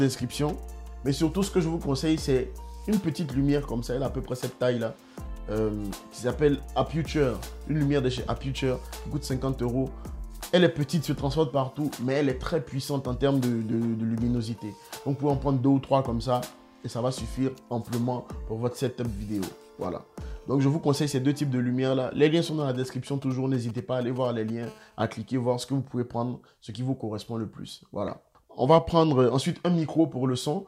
description. Mais surtout, ce que je vous conseille, c'est une petite lumière comme ça, elle a à peu près cette taille-là, euh, qui s'appelle Aputure. Une lumière de chez Aputure, qui coûte 50 euros. Elle est petite, se transporte partout, mais elle est très puissante en termes de, de luminosité. Donc vous pouvez en prendre deux ou trois comme ça, et ça va suffire amplement pour votre setup vidéo. Voilà. Donc je vous conseille ces deux types de lumières là. Les liens sont dans la description toujours. N'hésitez pas à aller voir les liens, à cliquer, voir ce que vous pouvez prendre, ce qui vous correspond le plus. Voilà. On va prendre euh, ensuite un micro pour le son.